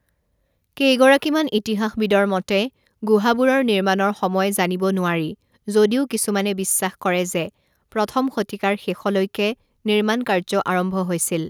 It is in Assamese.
কেইগৰাকীমান ইতিহাসবিদৰ মতে গুহাবোৰৰ নিৰ্মাণৰ সময় জানিব নোৱাৰি যদিও কিছুমানে বিশ্বাস কৰে যে প্ৰথম শতিকাৰ শেষলৈকে নিৰ্মাণকাৰ্য আৰম্ভ হৈছিল।